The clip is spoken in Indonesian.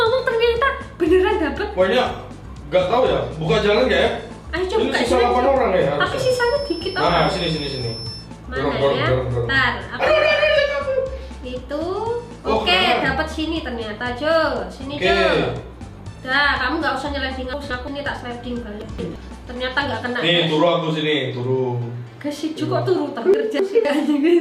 ngomong ternyata beneran dapat. Banyak? nggak tahu ya buka jalan gak ya? ayo coba ini sisa 8 orang ya tapi sisanya dikit orang nah sini sini sini mana dorong, ya? dorong, dorong. ntar aku itu oh, oke okay, oh, dapet sini ternyata Jo sini okay dah kamu nggak usah nyelesing aku sini tak sliding balik dah ternyata nggak kena nih ya. turu aku sini turu Kasih cukup turu terus sih kerjaannya ini.